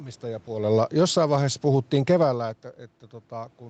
valmistajapuolella jossain vaiheessa puhuttiin keväällä, että, että tota, kun